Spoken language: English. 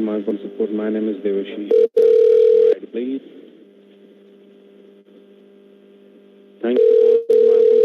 my phone support. My name is Devashish. ID, please. Thank